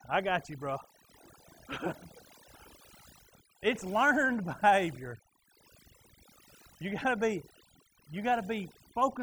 I got you, bro. it's learned behavior. You gotta be, you gotta be focusing